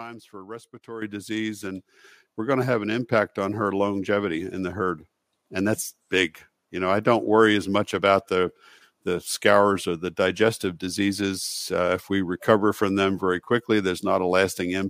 times for respiratory disease, and we're going to have an impact on her longevity in the herd. And that's big. You know, I don't worry as much about the the scours or the digestive diseases. Uh, if we recover from them very quickly, there's not a lasting